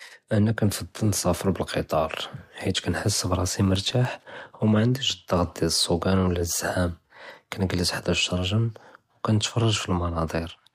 אנא כּנפְדּל נסַאפֶר בּאלקִּיטַאר, חִית כּנְחס בּראסִי מֻרְתַאח וּמַעַנְדִיְש אֶלדַּעְט דִיַאל אֶלסּוּקַּאן ולא אֶלזְּחַאם. כּנְגְ׳לֶס חְדַא שְׁרְג׳ֶם וּכנְתְפַרַ׳ג פִי אֶלמַנַאט׳ִיר,